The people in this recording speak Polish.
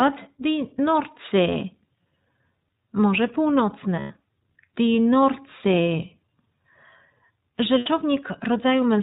di Nordsee, morze północne, Di Nordsee. Rzeczownik rodzaju